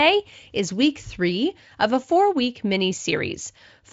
Today is week three of a four week mini series